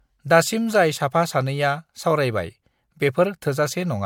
दासिम जाय साफा सानैया सावरायबाय बेफोर थोजासे